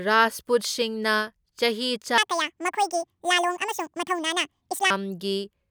ꯔꯥꯖꯄꯨꯠꯁꯤꯡꯅ ꯆꯍꯤ ꯆꯥ ꯀꯌꯥ ꯃꯈꯣꯢꯒꯤ ꯂꯥꯂꯣꯡ ꯑꯃꯁꯨꯡ ꯃꯊꯧꯅꯥꯅ ꯏꯁꯂꯥꯝꯒꯤ